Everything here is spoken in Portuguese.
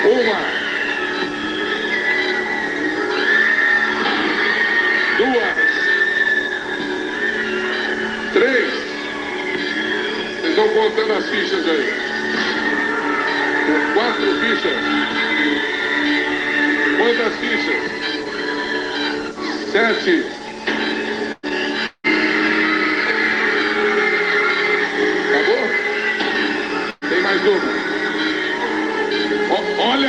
Uma. Três. Vocês vão contando as fichas aí. quatro fichas. Quantas fichas? Sete. Acabou? Tem mais uma. O olha